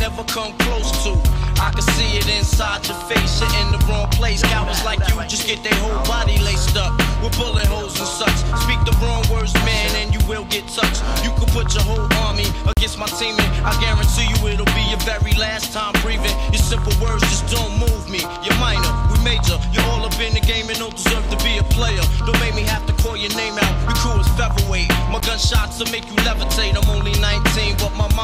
never come close to. I can see it inside your face, you're in the wrong place. Cowards like you just get their whole body laced up with bullet holes get touched. You could put your whole army against my teammate. I guarantee you it'll be your very last time breathing. Your simple words just don't move me. You're minor, we major. You're all up in the game and don't deserve to be a player. Don't make me have to call your name out. You cruel as featherweight. My gunshots will make you levitate. I'm only 19, but my mind.